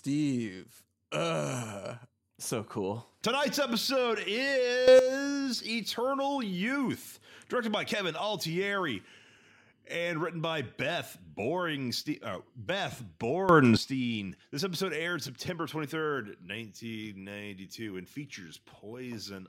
Steve. Ugh. So cool. Tonight's episode is Eternal Youth, directed by Kevin Altieri, and written by Beth Boringstein. Uh, Beth Bornstein. This episode aired September 23rd, 1992, and features Poison